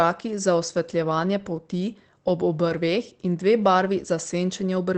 koraki za osvetljevanje polti ob obrveh in dve barvi za senčenje